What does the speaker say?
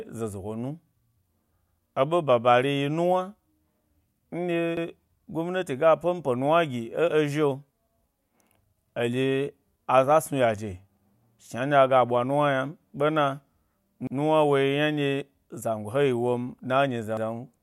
ze ze wo nu. E ɓe baari yi nuwna; nɗye gomnati ga penpo nuna gi ẻ e zhi’o, edye aza sni yaje shna nɗye aga ɓwa nuwna ynan, ɓena nuwna wo yi yna nɗye zango he yi wo n dna